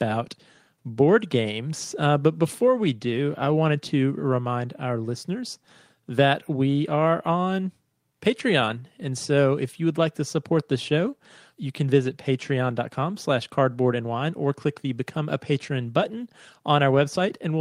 about board games. Uh, but before we do, I wanted to remind our listeners that we are on Patreon. And so if you would like to support the show, you can visit patreon.com slash cardboard and wine or click the become a patron button on our website and we'll